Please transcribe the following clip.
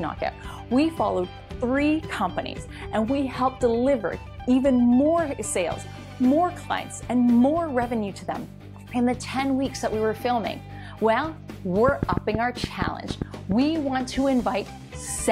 Knockout? We followed three companies and we helped deliver even more sales, more clients, and more revenue to them in the 10 weeks that we were filming. Well, we're upping our challenge. We want to invite seven,